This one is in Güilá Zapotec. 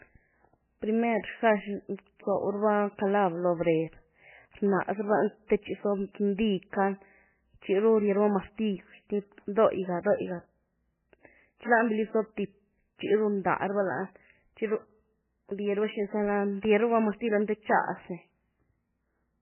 Primer xga rsob raba calav loo bred, rnaz raba lany te txi zóbndy kany, txiru riee raba martill gëquy ny doiyga-doyiga, txi lany valy bsob tiep txi ru rndah raba lany, txi ru riee raba, ¿xiny za lany? Rye raba martill lony te txazy ny.